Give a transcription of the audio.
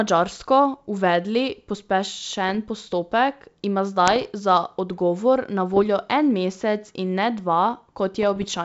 Madžarsko uvedli pospešen postopek, ima zdaj za odgovor na voljo en mesec in ne dva, kot je običajno.